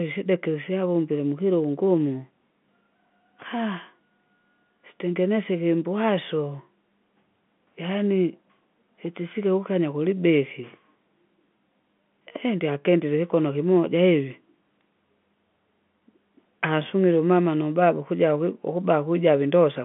ishida ikisyavombile mukila ungumu, haa! sitengese ikibwaso, yaani, itsile ukenya kulibihi, eehi! ndyakendile ikuno kimoja ivi. Asunile umama nubaba ukujagwi ukuba ukuja vindosa